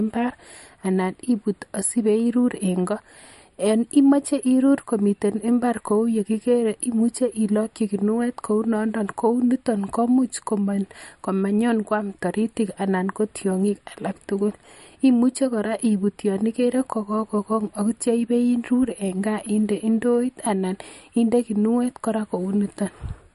mbar anan ibut asibeibu irur en ko yon imoche irur komiten mbar kou yukikere imuche ilokyi guniet kou nondon kou niton komuch komanyon koam taritik anan ko tiong'ik alak tugul imuche kora ibut yon ikere kokokong ak itya ibeirur en kaa inde ndoit ana inde guniet kora kou niton